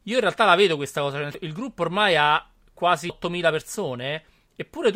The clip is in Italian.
io in realtà la vedo questa cosa, cioè nel il gruppo ormai ha quasi 8000 persone, eppure tu